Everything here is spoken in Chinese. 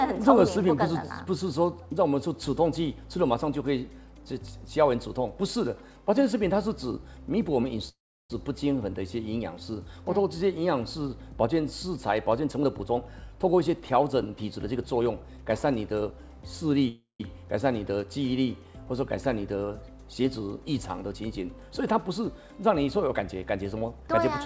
很重。这食品不是不是说。那我们说止痛剂吃了马上就可以这消炎止痛，不是的。保健食品它是指弥补我们饮食不均衡的一些营养师，我通过这些营养师、保健食材、保健成分的补充，透过一些调整体质的这个作用，改善你的视力，改善你的记忆力，或者说改善你的血脂异常的情形。所以它不是让你说有感觉，感觉什么感觉不出